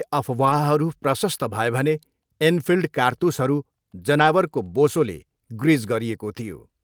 अफवाहहरू प्रशस्त भए भने एनफिल्ड कारतुसहरू जनावरको बोसोले ग्रिज गरिएको थियो।